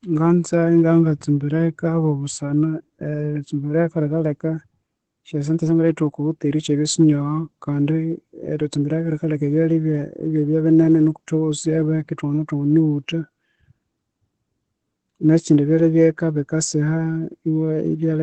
Nganza inga ngatsumbireka, habwabusana eritsumbireka rikalheka syasente syangalyathuha okohutheri isyabya sinyoho, kandi eritsumbireka rikalheka, ebyalya ebyabya binene, nuku ithwebosi abeka ithwabya thwanganiwutha, nyekindi byalya byeka bikasiha iwa- ibyalheka